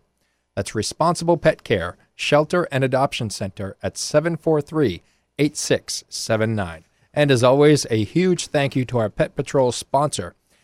That's Responsible Pet Care Shelter and Adoption Center at 743 8679. And as always, a huge thank you to our Pet Patrol sponsor,